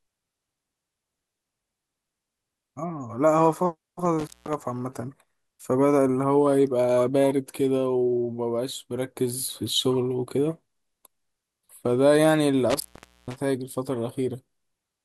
اه لا هو فقد الشغف عامه فبدأ اللي هو يبقى بارد كده ومبقاش مركز في الشغل وكده فده يعني اللي النتائج الفترة الأخيرة